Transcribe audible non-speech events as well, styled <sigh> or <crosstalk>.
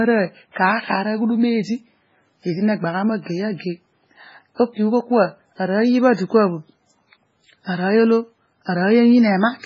kar aghudum eedi. eedi negba gha inagei ok ughol kna arooy <hesitation> ibha idi kua arooy olo. arooy ogiin ena